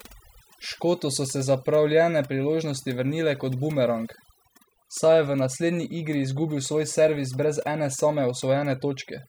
Škotu so se zapravljene priložnosti vrnile kot bumerang, saj je v naslednji igri izgubil svoj servis brez ene same osvojene točke!